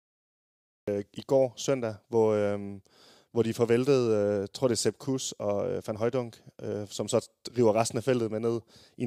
øh, øh, i går søndag, hvor, øh, hvor de forvæltede, øh, tror det er Sepp Kuss og øh, Van Højdunk, øh, som så river resten af feltet med ned i en